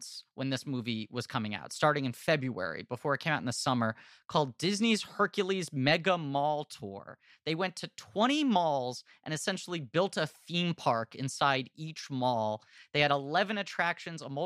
when this movie was coming out, starting in February before it came out in the summer, called Disney's Hercules Mega Mall Tour. They went to 20 malls and essentially built a theme park inside each mall. They had 11 attractions, a